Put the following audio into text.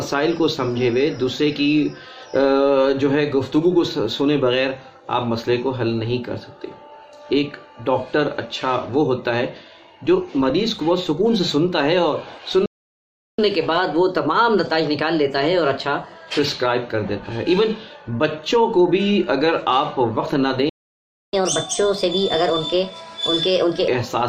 मसाइल को समझे हुए दूसरे की जो है गुफ्तु को सुने बगैर आप मसले को हल नहीं कर सकते एक डॉक्टर अच्छा वो होता है जो मरीज़ को बहुत सुकून से सुनता है और सुनने के बाद वो तमाम नतज निकाल लेता है और अच्छा प्रिस्क्राइब कर देता है इवन बच्चों को भी अगर आप वक्त ना दें और बच्चों से भी अगर उनके उनके उनके एहसास